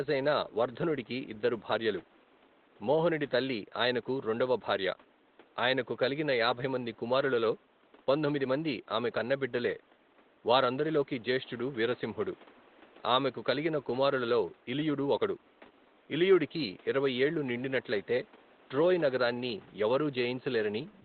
రాజైన, వర్ధనుడికి ఇద్దరు భార్యలు, మోహనుడి తల్లి ఆయనకు రెండవ భార్య, ఆయనకు కలిగిన యాభై మంది కుమారులలో, పందొమ్మిది మంది అమె కన్న బిడ్డలే వారందరిలోకీ, జేష్ఠుడు, వీరసింహుడు, ఆమెకు కలిగిన కుమారులలో ఇలియుడు, ఒకడు, ఇలియుడికి ఇరవై ఏళ్లు నిండినట్లయితే ట్రోయ్ నగరాన్ని ఎవరూ జయించలేరని,